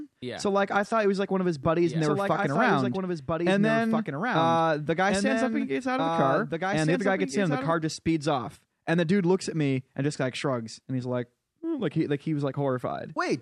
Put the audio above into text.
Yeah. So like I thought he was like one of his buddies and they were fucking around. And then uh, the guy stands up and gets out of the car, and the other guy gets in, and the car just speeds off. And the dude looks at me and just like shrugs, and he's like, mm, like he like he was like horrified. Wait,